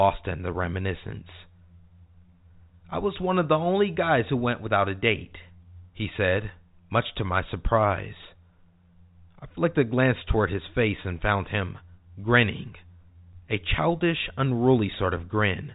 lost in the reminiscence. I was one of the only guys who went without a date, he said, much to my surprise. I flicked a glance toward his face and found him grinning, a childish, unruly sort of grin